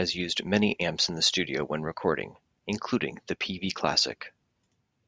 has used many amps in the studio when recording, including the Peavey Classic.